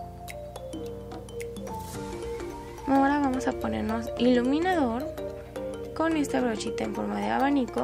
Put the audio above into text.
a ponernos iluminador con esta brochita en forma de abanico